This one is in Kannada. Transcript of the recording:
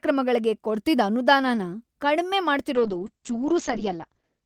ಕಾರ್ಯಕ್ರಮಗಳ್ಗೆ ಕೊಡ್ತಿದ್‌ ಅನುದಾನನ ಕಡ್ಮೆ ಮಾಡ್ತಿರೋದು ಚೂರೂ ಸರಿಯಲ್ಲ,